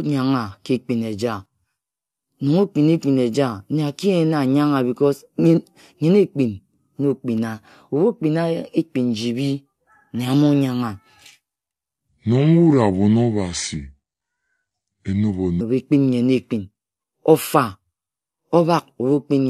oyangha ka ekpin eja. Nong okpina ekpin eja nne aki yene anyangha because nyen ekpin na okpina Ebhu okpina ekpin nne amo- nyangha. Nong wut abhon obasi. Enob-onob ekpin nyen ekpin ofa obhak abhu okpin